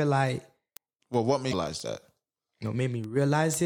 like Well, what made realize that? You know, made me realize